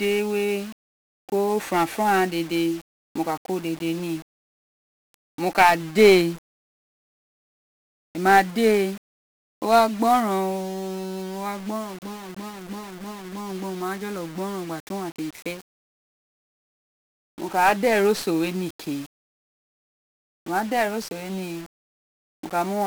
we ko franfran ghaan dèdé ní mo ka ko dèdé ní mo ka de emí ma di éè o wa gbaron oooo owa gboron gboron gboron gboron o baa jolò gboron gba tu wi tí mo fé mo ka da eroso we ní ke mo ma da eroso we ní ke mo ka mu